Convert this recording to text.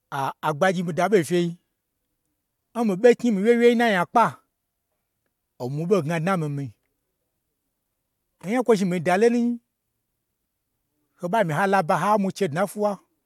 A agbagyi mii daɓon fyei, n mii ɓo knyi n mii wyewyei n na nya kpa, onwu ɓo gna dna n mii mi-i, onya n kwo zhni mii da lonu nyi ho ɓa myi ha laba na mwu chedna n fwuwa,